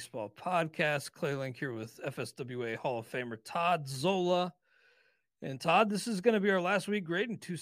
Baseball Podcast. Clay Link here with FSWA Hall of Famer Todd Zola. And Todd, this is going to be our last week grading two